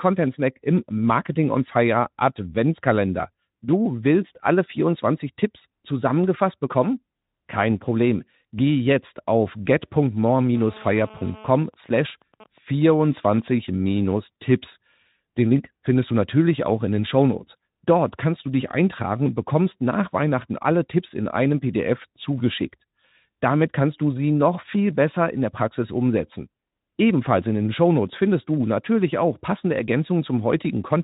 Content Snack im Marketing on Fire Adventskalender. Du willst alle 24 Tipps zusammengefasst bekommen? Kein Problem. Geh jetzt auf get.more-fire.com slash 24-Tipps. Den Link findest du natürlich auch in den Show Notes. Dort kannst du dich eintragen und bekommst nach Weihnachten alle Tipps in einem PDF zugeschickt. Damit kannst du sie noch viel besser in der Praxis umsetzen. Ebenfalls in den Shownotes findest du natürlich auch passende Ergänzungen zum heutigen Content